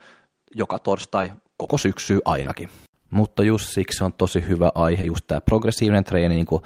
joka torstai koko syksy ainakin. Mutta just siksi se on tosi hyvä aihe, just tämä progressiivinen treeni, niin kuin